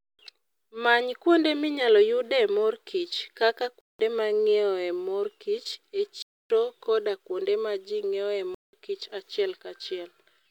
Many kuonde minyalo yudee mor kich, kaka kuonde ma ng'iewoe mor kich, e chiro, koda kuonde ma ji ng'iewoe kich achiel kachiel.